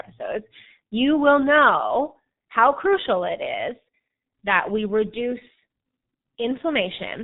episodes, you will know how crucial it is that we reduce inflammation